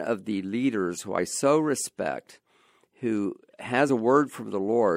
of the leaders who I so respect, who has a word from the Lord,